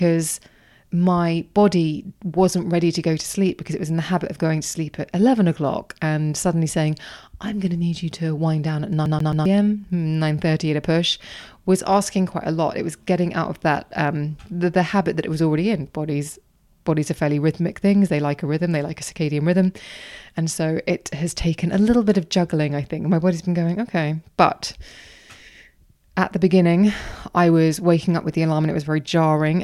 because my body wasn't ready to go to sleep because it was in the habit of going to sleep at 11 o'clock and suddenly saying i'm going to need you to wind down at 9 p.m 9.30 at a push was asking quite a lot it was getting out of that um, the, the habit that it was already in bodies bodies are fairly rhythmic things they like a rhythm they like a circadian rhythm and so it has taken a little bit of juggling i think my body's been going okay but at the beginning, I was waking up with the alarm and it was very jarring.